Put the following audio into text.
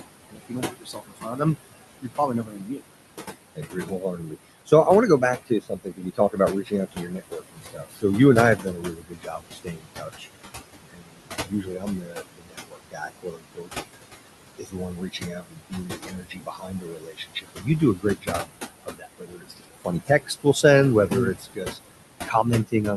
about. And if you don't put yourself in front of them, you're probably never going to meet them. I agree wholeheartedly. So I want to go back to something because you talked about reaching out to your network and stuff. So you and I have done a really good job of staying in touch. And usually I'm the the network guy, quote unquote, that is the one reaching out and being the energy behind a relationship. But you do a great job of that, whether it's just a funny text we'll send, whether mm-hmm. it's just commenting on something